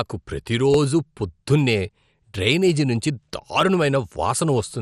నాకు ప్రతిరోజూ పొద్దున్నే డ్రైనేజీ నుంచి దారుణమైన వాసన వస్తుంది.